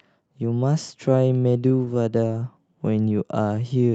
you must try Medu Vada when you are here